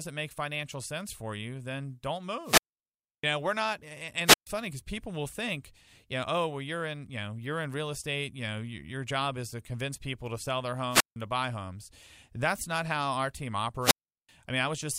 make financial sense for you, then don't move. know, we're not, and funny because people will think, you know, oh, well, you're in, you know, you're in real estate. You know, you, your job is to convince people to sell their homes and to buy homes. That's not how our team operates. I mean, I was just